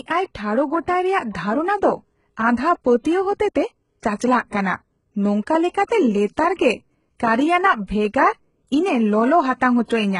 ᱟᱭ ᱴᱷᱟᱲᱚᱜᱚᱴᱟᱭ ᱨᱮᱭᱟᱜ ᱫᱷᱟᱨᱚᱱᱟ ᱫᱚ ᱟᱸᱫᱷᱟ ᱯᱟᱹᱛᱭᱟᱹᱣ ᱦᱚᱛᱮᱛᱮ ᱪᱟᱪᱟᱞᱟᱜ ᱠᱟᱱᱟ, ᱱᱚᱝᱠᱟ ᱞᱮᱠᱟᱛᱮ ᱞᱮᱛᱟᱲᱜᱮ ᱠᱟᱹᱨᱤᱭᱟᱱᱟᱜ ᱵᱷᱮᱜᱟᱨ, ᱤᱧᱮ ᱞᱚᱞᱚ ᱦᱟᱛᱟᱝ ᱚᱪᱚᱭᱤᱧᱟ